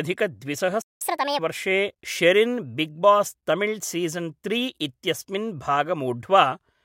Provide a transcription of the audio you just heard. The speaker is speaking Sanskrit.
एकोनविंशत्यधिकद्विसहस्रतमे वर्षे शेरिन् बिग्बास्तमिळ्सीज़न् त्रि इत्यस्मिन् भागमूढ्वा